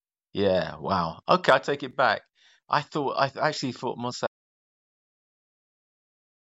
yeah, wow. Okay, I take it back. I thought I actually thought Mostert.